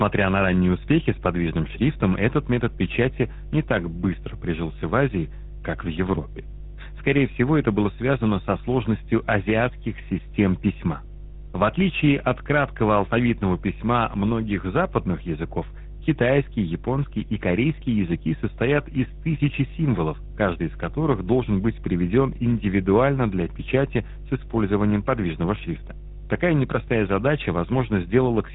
Несмотря на ранние успехи с подвижным шрифтом, этот метод печати не так быстро прижился в Азии, как в Европе. Скорее всего, это было связано со сложностью азиатских систем письма. В отличие от краткого алфавитного письма многих западных языков, китайский, японский и корейский языки состоят из тысячи символов, каждый из которых должен быть приведен индивидуально для печати с использованием подвижного шрифта. Такая непростая задача, возможно, сделала